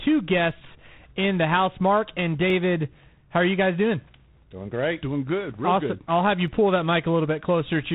two guests in the house, Mark and David. How are you guys doing? Doing great. Doing good. Real awesome. good. I'll have you pull that mic a little bit closer to